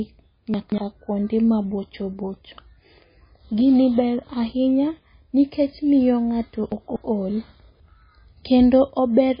nyaka kuonde mabochobocho. Gini ber ahinya nikech miyo ng'ato ok ol kendo ober